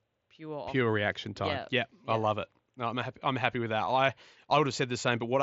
pure. Pure reaction time. Yeah, yeah, yeah. I love it. No, I'm happy. I'm happy with that. I I would have said the same, but what